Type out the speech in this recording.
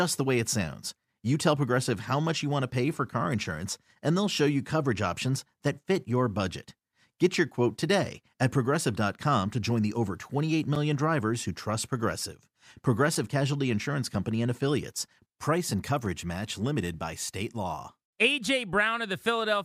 just the way it sounds. You tell Progressive how much you want to pay for car insurance, and they'll show you coverage options that fit your budget. Get your quote today at progressive.com to join the over 28 million drivers who trust Progressive. Progressive Casualty Insurance Company and Affiliates. Price and coverage match limited by state law. A.J. Brown of the Philadelphia